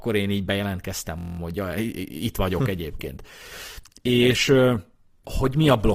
én így bejelentkeztem, hogy ja, itt vagyok egyébként. És hogy mi a